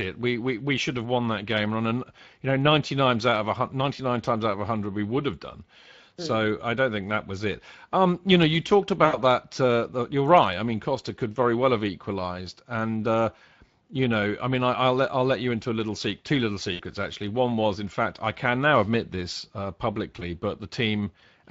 it. We, we we should have won that game, and on you know ninety out of ninety nine times out of hundred we would have done. Hmm. So I don't think that was it. Um, you know, you talked about that. Uh, you're right. I mean, Costa could very well have equalised, and uh, you know, I mean, I, will let I'll let you into a little secret, two little secrets actually. One was, in fact, I can now admit this uh, publicly, but the team